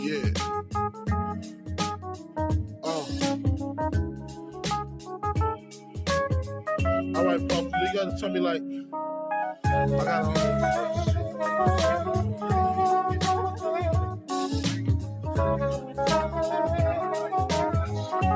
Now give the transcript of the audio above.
be like,